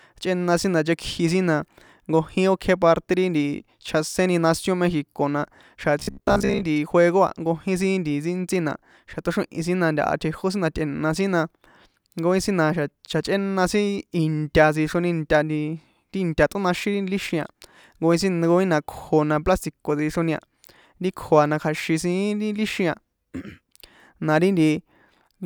chꞌéna sin na nchekji sin na nkojín ókjé parte ri nti chjaséni nación mexico na xa tsítan sin ri juego a nkojín sin ntsíntsi na xa tóxrihi̱n na ntaha tjejó sin na tꞌe̱na sin na nkojín sin na xa̱ chꞌéna sin inta tsixroni inta nti ti nti inta tꞌónaxin ri líxin a nkojín sin nkoi na kjo na plástico tsixroni a ri kjo a na kja̱xin siín ri líxin a na ri nti